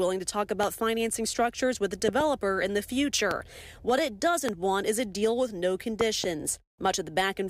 willing to talk about financing structures with the developer in the future. What it doesn't want is a deal with no conditions. Much of the back and